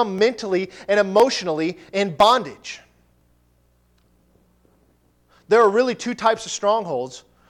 mentally and emotionally in bondage. There are really two types of strongholds